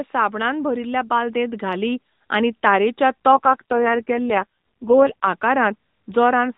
साबणान भरिल्ल्या बालदेंत घाली आनी तारेच्या तोंकाक तयार केल्ल्या गोल आकारांत जोरान